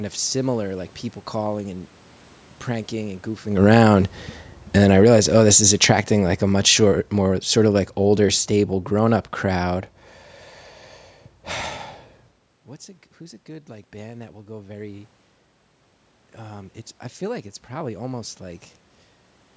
of similar, like people calling and pranking and goofing around. And then I realized, oh, this is attracting like a much short, more sort of like older, stable, grown-up crowd. What's a who's a good like band that will go very? Um, it's I feel like it's probably almost like